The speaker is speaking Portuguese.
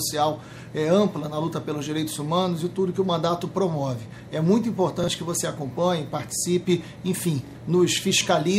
social é, ampla na luta pelos direitos humanos e tudo que o mandato promove. É muito importante que você acompanhe, participe, enfim, nos fiscalize